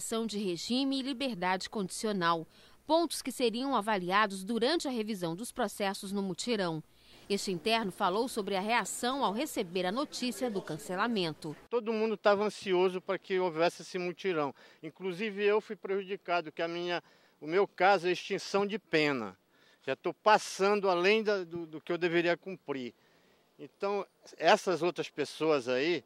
de regime e liberdade condicional, pontos que seriam avaliados durante a revisão dos processos no mutirão. Este interno falou sobre a reação ao receber a notícia do cancelamento. Todo mundo estava ansioso para que houvesse esse mutirão. Inclusive eu fui prejudicado, que a minha, o meu caso é extinção de pena. Já estou passando além da, do, do que eu deveria cumprir. Então, essas outras pessoas aí,